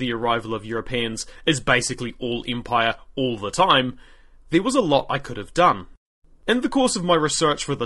the arrival of Europeans is basically all empire all the time, there was a lot I could have done. In the course of my research for the